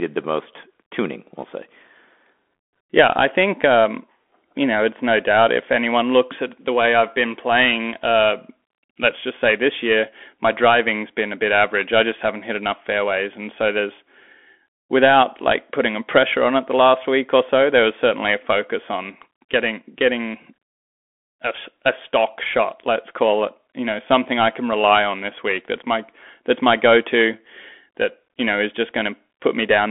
needed the most tuning, we'll say? Yeah, I think, um, you know, it's no doubt if anyone looks at the way I've been playing, uh, let's just say this year, my driving's been a bit average. I just haven't hit enough fairways. And so there's, without like putting a pressure on it the last week or so, there was certainly a focus on getting getting a, a stock shot, let's call it, you know, something I can rely on this week. That's my that's my go-to. That you know is just going to put me down